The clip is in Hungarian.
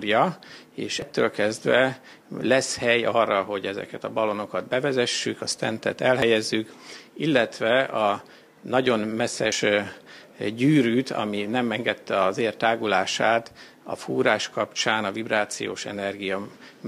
és ettől kezdve lesz hely arra, hogy ezeket a balonokat bevezessük, a stentet elhelyezzük, illetve a nagyon messzes gyűrűt, ami nem engedte az ér tágulását, a fúrás kapcsán a vibrációs energia